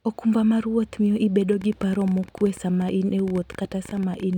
okumba mar wuoth miyo ibedo gi paro mokuwe sama in e wuoth kata sama in